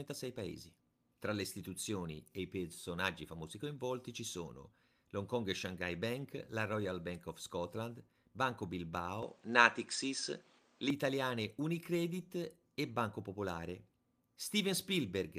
paesi. Tra le istituzioni e i personaggi famosi coinvolti ci sono l'Hong Kong Shanghai Bank, la Royal Bank of Scotland, Banco Bilbao, Natixis, l'italiane Unicredit e Banco Popolare. Steven Spielberg,